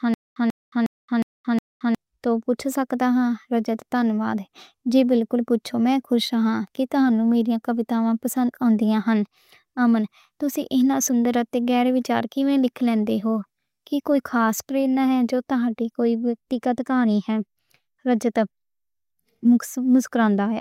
توں پچھ سکدا ہاں؟ رجد تانواد، جی بالکل پچھو، میں خوش ہاں۔ کتاباں، میری کویتاں پسند آندیاں ہن، عام طور تے اسی انہاں دی سندرتا تے گہرے وچاراں نوں میں لکھ لیندا ہاں، کہ کُجھ خاص پریم نِیہہ ہے۔ جو تیری کوئی ویکتیگت کہانی ہے؟ رجدت مسکرا کے،